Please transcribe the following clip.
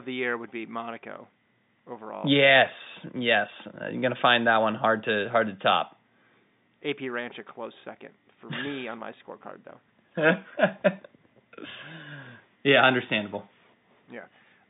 the year would be Monaco overall. Yes. Yes. You're going to find that one hard to, hard to top. AP Ranch a close second for me on my scorecard, though. Yeah, understandable. Yeah.